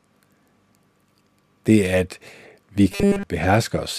Det at vi kan beherske os